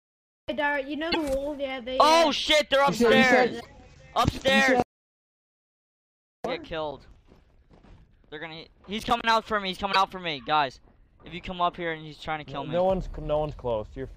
Hey, Dara, you know the wall yeah? They, oh uh... shit, they're upstairs! upstairs! Get killed. They're gonna. He's coming out for me. He's coming out for me, guys. If you come up here and he's trying to kill no, me. No one's no one's close. You're